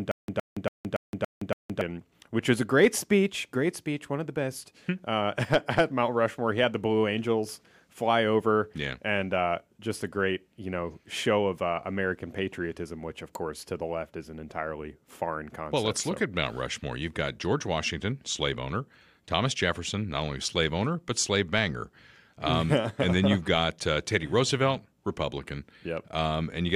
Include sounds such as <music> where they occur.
and which was a great speech, great speech, one of the best hmm. uh, <laughs> at Mount Rushmore. He had the Blue Angels fly over, yeah. and uh, just a great, you know, show of uh, American patriotism, which, of course, to the left is an entirely foreign concept. Well, let's so. look at Mount Rushmore. You've got George Washington, slave owner, Thomas Jefferson, not only slave owner but slave banger, um, <laughs> and then you've got uh, Teddy Roosevelt, Republican. Yep. Um, and you